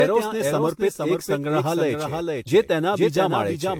ત્યાં એરોસને સમર્પિત એક સંગ્રહાલય છે જે તેના બીજા માળે છે.